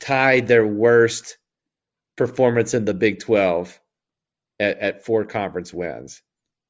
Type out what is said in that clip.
tie their worst performance in the Big 12 at, at four conference wins.